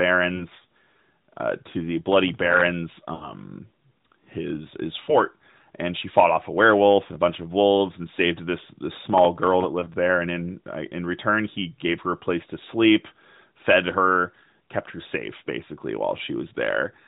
Barons, uh, to the Bloody Barons, um, his, his fort and she fought off a werewolf and a bunch of wolves and saved this this small girl that lived there and in uh, in return he gave her a place to sleep fed her kept her safe basically while she was there